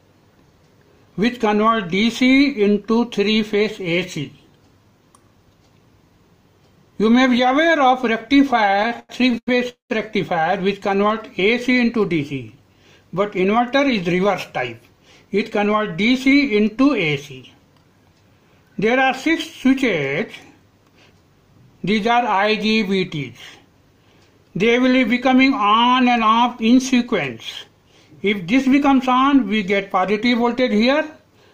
which convert DC into three-phase AC. You may be aware of rectifier, three-phase rectifier which convert AC into DC. But inverter is reverse type. It converts DC into AC. There are six switches these are IGBTs. They will be becoming on and off in sequence. If this becomes on, we get positive voltage here,